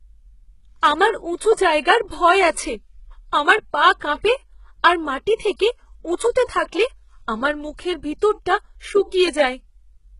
আমার উঁচু জায়গার ভয় আছে। আমার পা কাঁপে আর মাটি থেকে উঁচুতে থাকলে আমার মুখের ভিতরটা শুকিয়ে যায়।